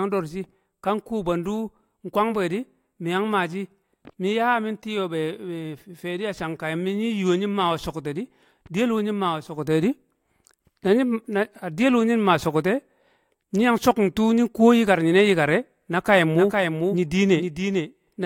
yang do̱r shi̱ kar kuwo bwindu kwar bwe di, mi̱ yang me̱ shi̱. mu̱ ya ya mi̱n to̱ we̱ be̱ fe̱di̱ a chang kayu̱m di̱ yi̱n yi̱we̱ yu̱n ma we̱ sho̱kke̱ di̱ di̱ye̱l wu̱ nyi̱m mawe̱ sho̱kte̱ di̱, di̱ye̱l wu̱ nyi̱m ma sho̱kte̱, nyi̱ yang sho̱ku̱n to̱ nyi̱ ku̱we̱ shi̱ yi̱kar